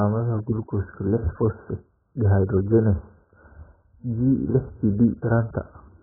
calaamadaha gulukooska liix phosphate dehydrogenase (G lix PD) yaraanta?